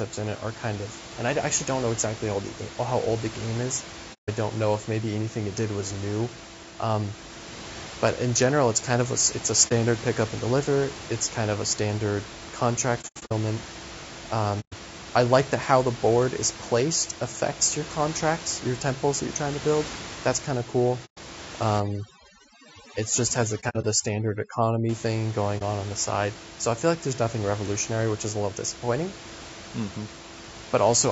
in it are kind of, and I actually don't know exactly all the game, oh, how old the game is, I don't know if maybe anything it did was new. Um, but in general, it's kind of a, it's a standard pick up and deliver. It's kind of a standard contract fulfillment. Um, I like that how the board is placed affects your contracts, your temples that you're trying to build. That's kind of cool. Um, it just has a kind of the standard economy thing going on on the side. So I feel like there's nothing revolutionary, which is a little disappointing. Mm-hmm. But also,